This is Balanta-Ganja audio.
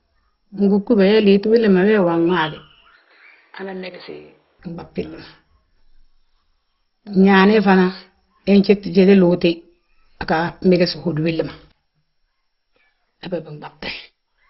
Ngugube liiti willi ma wee wi anwaagi, anan megesi nɓab billi ma. Ñaani he fana, he nédti jéde luuti, aga megesi hódi willi ma, habe binɓabte.